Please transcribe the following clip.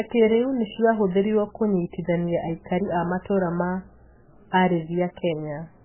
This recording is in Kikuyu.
kiriu nicirahũthirwo kũnyitithania aikari a matũra ma arĩithia Kenya.